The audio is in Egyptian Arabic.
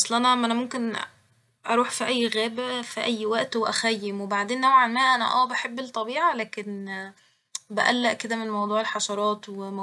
أصل أنا ما أنا ممكن أروح في أي غابة في أي وقت وأخيم وبعدين نوعا ما أنا اه بحب الطبيعة لكن بقلق كده من موضوع الحشرات و